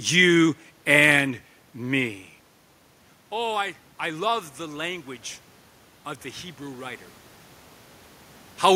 you and me. Oh, I, I love the language of the Hebrew writer.